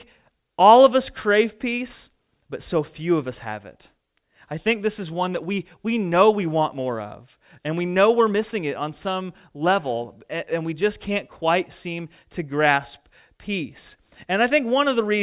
all of us crave peace, but so few of us have it. I think this is one that we, we know we want more of, and we know we're missing it on some level, and we just can't quite seem to grasp peace. And I think one of the